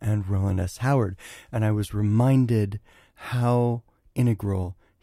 and Rowland S. Howard. And I was reminded how integral